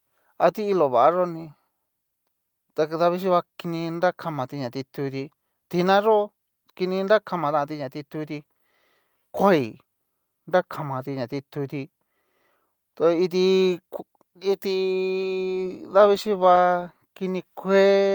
ha ti'ilo vayoni davixhiva kini nra kamati ña tututi tina yo kini nra kama tanti na tituti, kuai nra kamati na tituti, to iti iti davixhivá kini kue